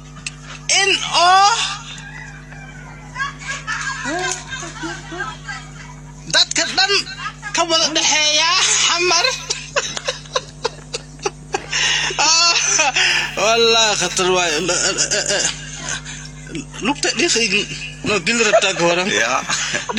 in oo dadka dhan ka wada dhexeeya xamar ah, wallah khatar waay lugta dhiiqay noo geli rabtaa ka horan